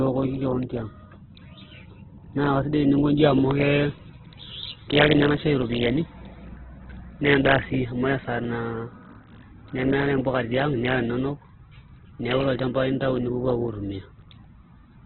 nintookoki kewon tiang' naa kasidai teninkoji amu kiyaki ninye ena siai iropiyiani naa endaa sii amu ore esaa naa nemeetai mpuka tiang' niata ininonok, neeku tolchamba ake intayu nipuopuo aitumiaa